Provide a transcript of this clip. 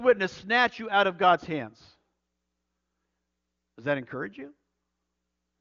witness snatch you out of God's hands? Does that encourage you?